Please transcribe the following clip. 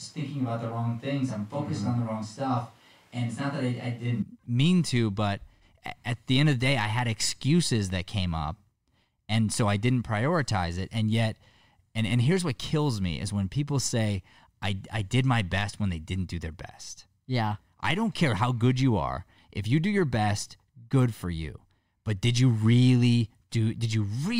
thinking about the wrong things. I'm focused mm-hmm. on the wrong stuff. And it's not that I, I didn't mean to, but at the end of the day, I had excuses that came up. And so I didn't prioritize it. And yet, and, and here's what kills me is when people say, I, I did my best when they didn't do their best. Yeah. I don't care how good you are. If you do your best, good for you. But did you really do did you really